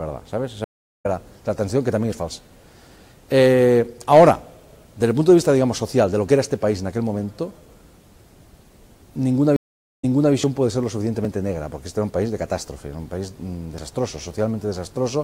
verdad, ¿sabes? Esa negra de la transición que también es falsa. Eh, ahora, desde el punto de vista, digamos, social, de lo que era este país en aquel momento, ninguna visión puede ser lo suficientemente negra, porque este era un país de catástrofe, era un país mm, desastroso, socialmente desastroso,